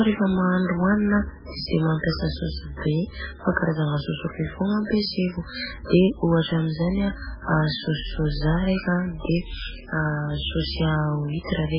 reva mahandro hanina de tsy de mampiasa saosy be fa karazagna saosy roy fogna ampeseko. Ohatra amizany an a saosy sôza reka an de saosy huitre